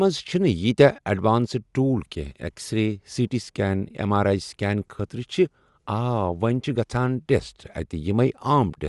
منٛز چھِنہٕ ییٖتیاہ اٮ۪ڈوانسٕڈ ٹوٗل کینٛہہ X ray C T scan M R I scan خٲطرٕ چھِ آ وۄنۍ چھِ گژھان ٹٮ۪سٹ اَتہِ یِمٕے عام